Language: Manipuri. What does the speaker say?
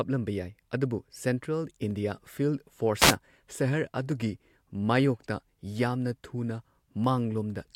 ꯍꯥꯞꯂꯝꯕ ꯌꯥꯏ ꯑꯗꯨꯕꯨ ꯁꯦꯟꯇ꯭ꯔꯦꯜ ꯏꯟꯗꯤꯌꯥ ꯐꯤꯜꯗ ꯐꯣꯔꯁꯅ ꯁꯍꯔ ꯑꯗꯨꯒꯤ ꯃꯥꯌꯣꯛꯇ ꯌꯥꯝꯅ ꯊꯨꯅ ꯃꯥꯡꯂꯣꯝꯗ